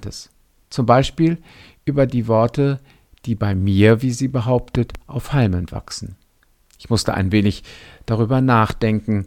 Zum Beispiel über die Worte, die bei mir, wie sie behauptet, auf Halmen wachsen. Ich musste ein wenig darüber nachdenken